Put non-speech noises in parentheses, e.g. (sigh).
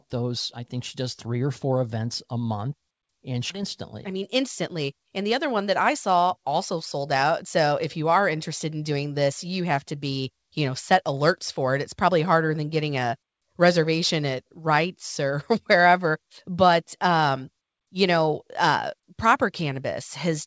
those, I think she does three or four events a month and she instantly. I mean, instantly. And the other one that I saw also sold out. So if you are interested in doing this, you have to be, you know, set alerts for it. It's probably harder than getting a reservation at Wrights or (laughs) wherever. But, um, you know, uh, Proper Cannabis has